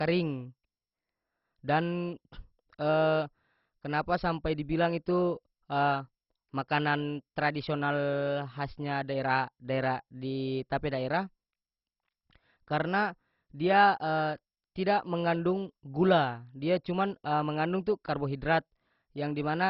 karing dan kenapa sampai dibilang itu makanan tradisional hasnya daerah- daerah di ta pe daerah karena dia tidak mengandung gula dia cuman mengandung tu karbohidrat yang di mana